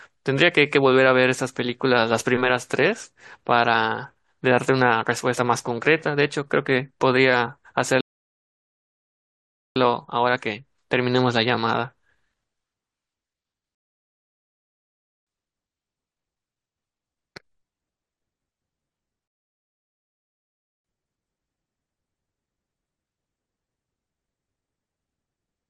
Tendría que, que volver a ver estas películas, las primeras tres, para darte una respuesta más concreta. De hecho, creo que podría hacerlo ahora que terminemos la llamada.